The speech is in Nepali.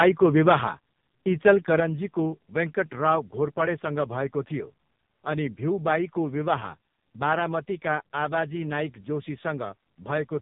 विवाह इचलकरञ्जीको वेङ्कटराव घोरपडेसँग भएको थियो अनि भिउबाईको विवाह बारामतीका आबाजी नाइक जोशीसँग भएको